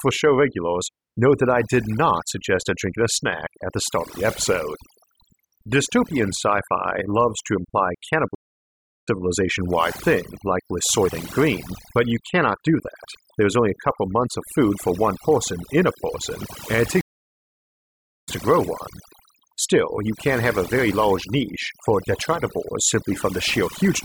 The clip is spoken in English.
for show regulars, note that I did not suggest a drink and a snack at the start of the episode. Dystopian sci fi loves to imply cannibalism civilization wide thing, like with Soylent Green, but you cannot do that. There's only a couple months of food for one person in a person, and it takes to grow one. Still, you can have a very large niche for detritivores simply from the sheer hugeness